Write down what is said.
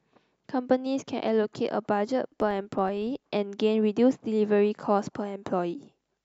companies can allocate a budget by employee and gain reduced delivery cost per employee